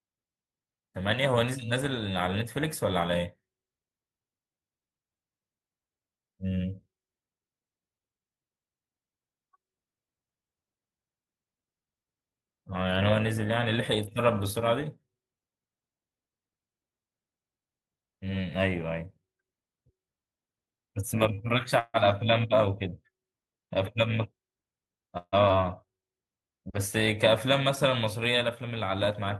تمانية هو نزل نازل على نتفليكس ولا على إيه؟ مم. اه يعني هو نزل يعني لحق يتدرب بالسرعة دي؟ مم. أيوه أيوه بس ما بتفرجش على أفلام بقى وكده أفلام آه آه بس كأفلام مثلا مصرية الأفلام اللي علقت معاك